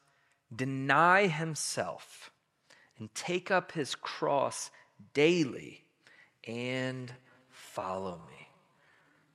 deny himself and take up his cross daily and follow me.